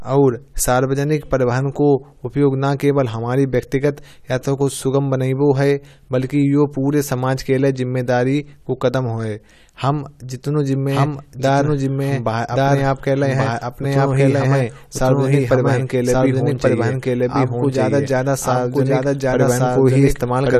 और सार्वजनिक परिवहन को उपयोग न केवल हमारी व्यक्तिगत यात्रा को सुगम बना वो है। बल्कि यो पूरे समाज के लिए जिम्मेदारी को खत्म होए हम जितना जिम्मेदार। हम अपने आप के लिए हैं उतना ही हमें सार्वजनिक परिवहन के लिए भी होने चाहिए। आपको ज़्यादा से ज़्यादा सार्वजनिक परिवहन को ही इस्तेमाल